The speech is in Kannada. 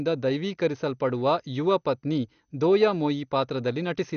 ದೈವೀಕರಿಸಲ್ಪಡುವ ಯುವ ಪತ್ನಿ ದೋಯಾಮೊಯಿ ಪಾತ್ರದಲ್ಲಿ ನಟಿಸಿದ್ದರು.